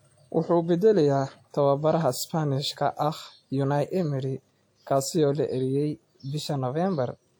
Wuxuu bedelayaa tababaraha Isbaanishka ah Unai Emery, kaasoo la eryay bisha Noveembar